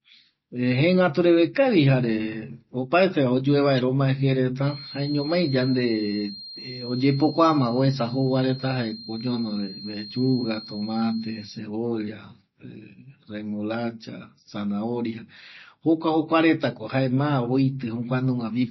jengatu reve kavi jare opaete oyeata ome je reta jaeñomai yande oyepokuama oesa jouva reta jaeko oñono lechuga, tomate, cebolla, remolacha, ¡zanahoria, jokua jokua retako oitƚ jokua nungape